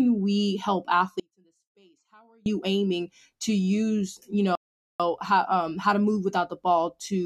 can we help athletes you aiming to use you know how, um, how to move without the ball to